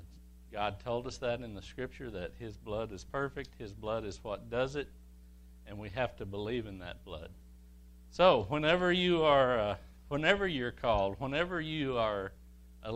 God told us that in the scripture that His blood is perfect, His blood is what does it, and we have to believe in that blood. So, whenever you are, uh, whenever you're called, whenever you are